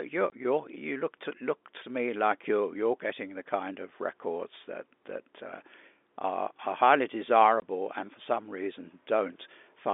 you you you look to look to me like you're you're getting the kind of records that that uh, are, are highly desirable and for some reason don't